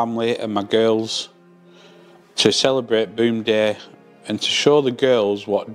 family and my girls to celebrate Boom Day and to show the girls what